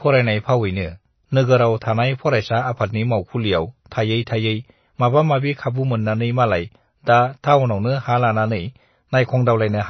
फरायनाय फावैनो नोगोराव थानाय फरायसा आफादनि मावखुलियाव थायै थायै माबा माबि खाबु मोन्नानै मालाय दा थाउनावनो हा लानानै नायखंदावलायनो